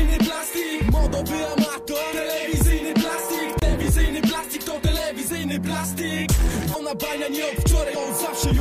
plastik Modowy amator, telewizyjny plastik Telewizyjny plastik Czerwony plastik Wygolona bajna nie od wczoraj, zawsze